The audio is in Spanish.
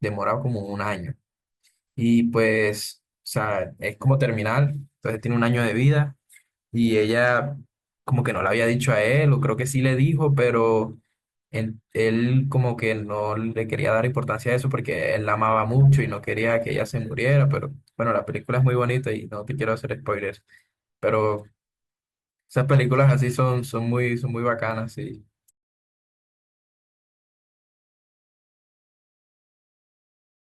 demora como un año. Y pues, o sea, es como terminal, entonces tiene un año de vida Y ella como que no le había dicho a él, o creo que sí le dijo, pero él, él como que no le quería dar importancia a eso porque él la amaba mucho y no quería que ella se muriera, pero bueno, la película es muy bonita y no te quiero hacer spoilers, pero esas películas así son, son muy, son muy bacanas, sí.